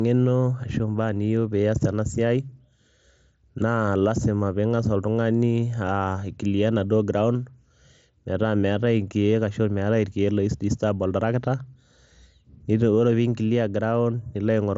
eng'eno ashu mbaa niyeu piias ena siai naa lazima piing'as oltung'ani aa aiclear enaduo ground metaa meetai inkeek ashu meetai irkeek loidisturb oltarakita, nitu ore piinclear ground nilo aing'oru